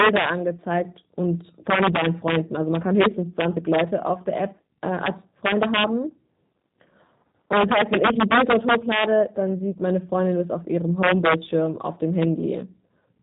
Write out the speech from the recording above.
Bilder angezeigt und von seinen Freunden. Also man kann höchstens 20 Leute auf der App äh, als Freunde haben. Und das heißt, wenn ich ein Bild dort hochlade, dann sieht meine Freundin das auf ihrem Homebildschirm auf dem Handy,